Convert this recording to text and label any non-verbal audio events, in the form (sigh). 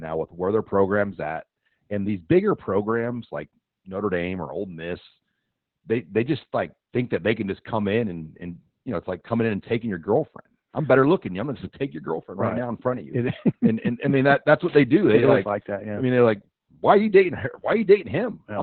now with where their program's at. And these bigger programs like Notre Dame or Ole Miss, they they just like think that they can just come in and and you know, it's like coming in and taking your girlfriend. I'm better looking. I'm going to take your girlfriend right, right, now in front of you. and, and I mean that that's what they do. (laughs) They like, like that. Yeah. I mean, they're like, why are you dating her? Why are you dating him? Yeah. I'm